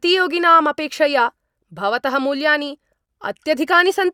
प्रतियोगिनां अपेक्षया भवतः मूल्यानि अत्यधिकानि सन्ति।